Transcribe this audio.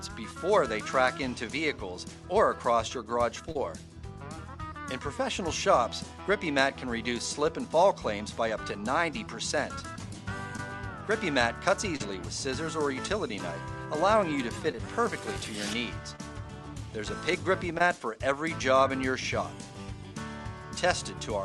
before they track into vehicles or across your garage floor. In professional shops, Grippy Mat can reduce slip and fall claims by up to 90%. Grippy Mat cuts easily with scissors or a utility knife, allowing you to fit it perfectly to your needs. There's a pig grippy Mat for every job in your shop. Tested to our